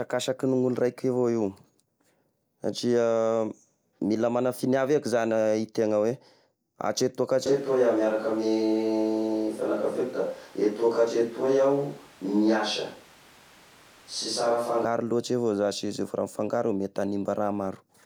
Asakasaky ny olo raika avao io, satria mila magnà finiava eky zagny ah i tegna hoe hatreto ka hatreto iaho miaraka amy fianakaviako da eto ka hatreto toa iaho miasa, sy sara afangaro loatra io avao zashy izy fa raha mifangaro io mety hanimba raha maro.